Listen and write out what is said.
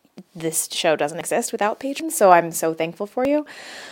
this show doesn't exist without patrons. So I'm so thankful for you.